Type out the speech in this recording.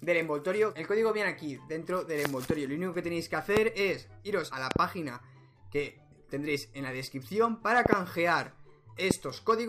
del envoltorio, el código viene aquí, dentro del envoltorio. Lo único que tenéis que hacer es iros a la página que tendréis en la descripción para canjear estos códigos